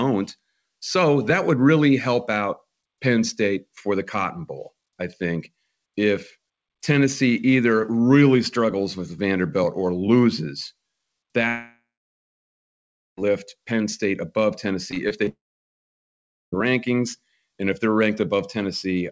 don't. So that would really help out Penn State for the Cotton Bowl, I think, if Tennessee either really struggles with Vanderbilt or loses. That, lift Penn State above Tennessee if they rankings. And if they're ranked above Tennessee,